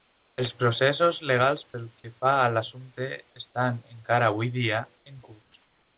Els processos legals pel que fa a l'assumpte estan, encara avui dia, en curs.